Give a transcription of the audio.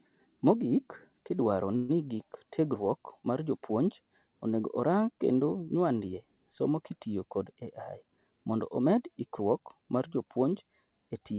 Mogik, gidwaro ni gik tiegruok mar jopuonj onego orang kendo nyuandie somo kitiyo kod AI, mondo omed ikruok mar jopuonj etiyo